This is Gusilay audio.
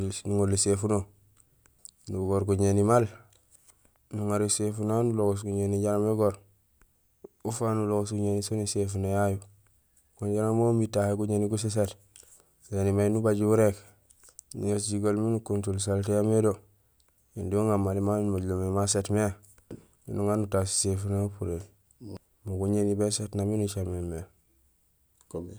éséfuno, nugoor guñéni maal, nuŋaar éséfuno yayu nulogoos guñéni jaraam égoor, ufaak nulogoos guñéni sén éséfuno yayukun jaraam aw umiir guñéni tahé guséséét, éni may nubaaj uwuréék, nuŋésul jigool miin ukontul salté yaamé do kinding uŋaar mali maan umojulomé ma séét mé nuŋaar nutaas éséfuno yayu upuréén, no guñéni béséét nang miin aw ucaméén mé.